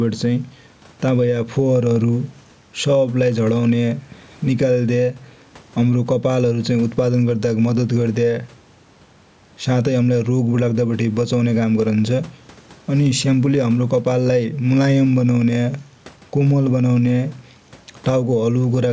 चई ता भएका फोहर हरु सब लाइ झरौने, निकाल्दया, नया कपाल उत्पादन गर्दाकि मदत गर्दया, साथै हमलाइ रोग लाग्दा बठे बचउने काम गरन्छ । अनि सेम्पु ले हम्रो कपाल लाइ मुलायम बनौने, कोमल बनौने, टाउको हलुको